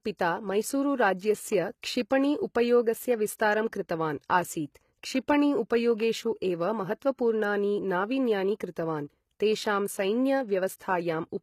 पिता मैसूरु राज्यस्य क्षिपणी उपयोगस्य विस्तारं कृतवान् आसीत्, क्षिपणी उपयोगेषु एव महत्त्वपूर्णानि नावीन्यानि कृतवान्, तेषां सैन्य व्यवस्थायां